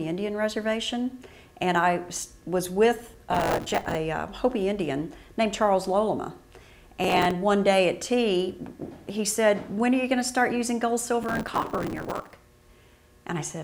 Indian Reservation. And I was with a, a, a uh, Hopi Indian named Charles Loloma. And one day at tea, he said, When are you going to start using gold, silver, and copper in your work? And I said,